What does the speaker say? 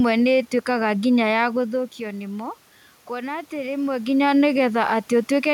nĩ ĩtuĩkaga nginya ya gũthũkio nĩmo, kuona atĩ rĩmwe nginya nĩgetha atĩ ũtuĩke